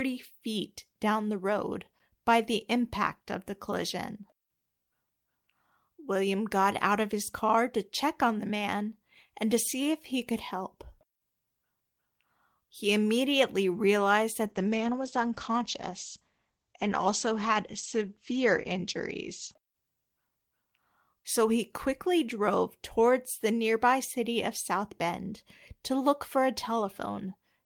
feet down the road by the impact of the collision. William got out of his car to check on the man and to see if he could help. He immediately realized that the man was unconscious and also had severe injuries so he quickly drove towards the nearby city of South Bend to look for a telephone,